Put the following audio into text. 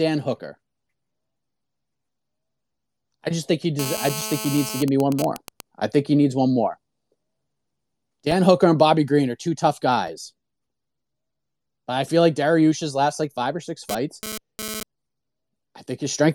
Dan Hooker. I just think he des- I just think he needs to give me one more. I think he needs one more. Dan Hooker and Bobby Green are two tough guys. But I feel like Dariush's last like five or six fights, I think his strength